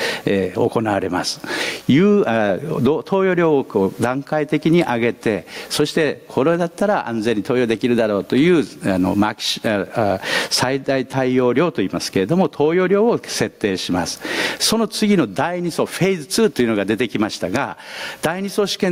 え行われます。投与量を段階的に上げてそしてこれだったら安全に投与できるだろうというあの最大対応量といいますけれども投与量を設定しますその次の第2層フェーズ2というのが出てきましたが第2層試験